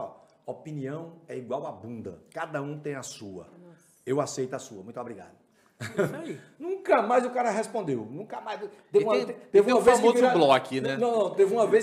ó, opinião é igual a bunda. Cada um tem a sua. Nossa. Eu aceito a sua. Muito obrigado. É nunca mais o cara respondeu. Nunca mais. Teve uma, tem, teve uma vez famoso que bloco, né? Não, não, teve uma vez